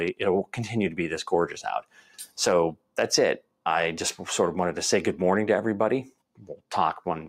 it will continue to be this gorgeous out. So that's it. I just sort of wanted to say good morning to everybody. We'll talk when